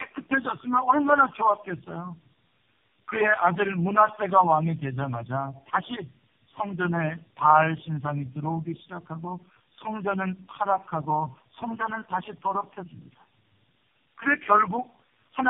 깨끗해졌으면 얼마나 좋았겠어요. 그의 아들 문하세가 왕이 되자마자 다시 성전에 바알 신상이 들어오기 시작하고 성전은 타락하고 성전은 다시 더럽혀집니다. 그래 결국